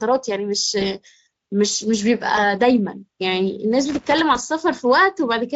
فترات يعني مش مش مش بيبقى دايما يعني الناس بتتكلم على السفر في وقت وبعد كده